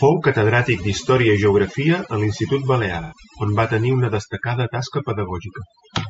Fou catedràtic d'Història i Geografia a l'Institut Balear, on va tenir una destacada tasca pedagògica.